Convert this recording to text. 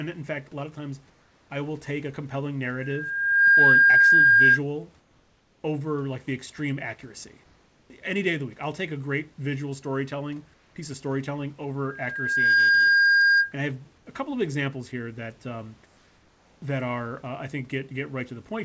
and in fact a lot of times I will take a compelling narrative or an excellent visual over like the extreme accuracy. Any day of the week, I'll take a great visual storytelling piece of storytelling over accuracy any day of the week. And I have a couple of examples here that um, that are uh, I think get get right to the point